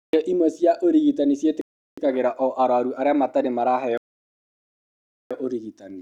Igerio imwe cia ũrigitani ciĩtĩkagĩria o arũaru arĩa matarĩ maraheo ũrigitani.